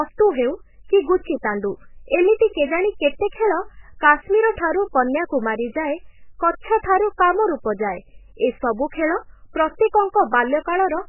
ନଟୁ ହେଉ କି ଗୁଚିତାଣ୍ଡୁ ଏମିତି କେଜାଣି କେତେ ଖେଳ କାଶ୍ମୀରଠାରୁ କନ୍ୟାକୁମାରୀ ଯାଏ, କଚ୍ଛଠାରୁ କାମରୁପ ଯାଏ, ଏ ସବୁ ଖେଳ ପ୍ରତ୍ୟେକଙ୍କ ବାଲ୍ୟକାଳର